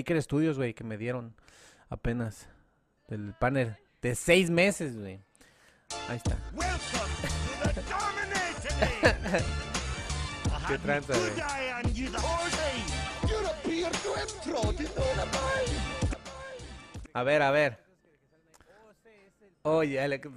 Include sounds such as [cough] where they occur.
Maker Studios, güey, que me dieron apenas. Del partner. De seis meses, güey. Ahí está. [laughs] ¿Qué tranza, güey? A ver, a ver. Oye, el